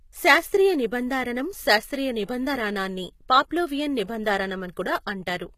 శాస్త్రీయ నిబందారనం శాస్త్రీయ నిబందారనాన్ని పాప్లోవియన్ నిబందారనమని కూడా అంటారు